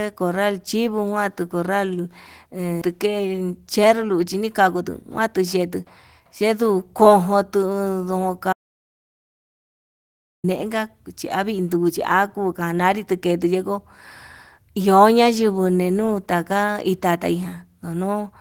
corral chivo njuandu corral he ke'e cher luchi nikanguu tuu kuandu yetuu yeduu kojon tuu ndoka nenka chi avii nuchia akuu kanaritu ketu yenguo, iho ña yenguo neñuu ndaka ita teijan nuu